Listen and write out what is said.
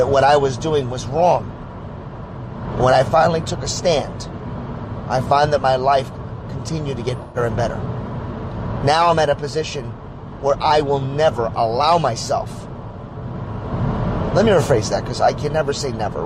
that what I was doing was wrong, when I finally took a stand, I find that my life continued to get better and better. Now I'm at a position where I will never allow myself. Let me rephrase that because I can never say never,